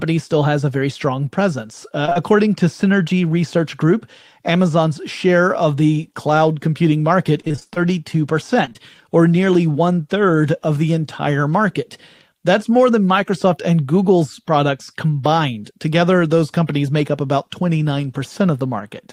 company still has a very strong presence. Uh, according to Synergy Research Group, Amazon's share of the cloud computing market is 32%, or nearly one third of the entire market. That's more than Microsoft and Google's products combined. Together, those companies make up about 29% of the market.